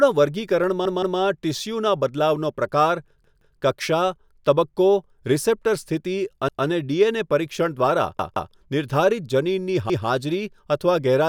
વર્ગીકરણમાં ટીસ્યુના બદલાવનો પ્રકાર, કક્ષા, તબક્કો, રીસેપ્ટર સ્થિતિ અને ડીએનએ પરીક્ષણ દ્વારા નિર્ધારિત જનીનની હાજરી અથવા